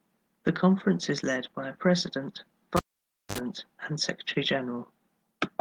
The conference is led by a president, president, and secretary-general.